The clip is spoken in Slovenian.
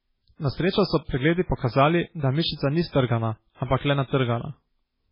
Na srečo so pregledi pokazali, da mišica ni strgana, ampak le natrgana.